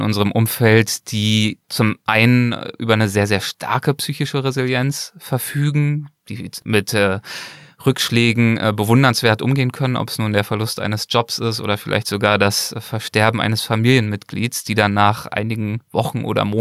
unserem Umfeld, die zum einen über eine sehr, sehr starke psychische Resilienz verfügen, die mit äh, Rückschlägen äh, bewundernswert umgehen können, ob es nun der Verlust eines Jobs ist oder vielleicht sogar das äh, Versterben eines Familienmitglieds, die dann nach einigen Wochen oder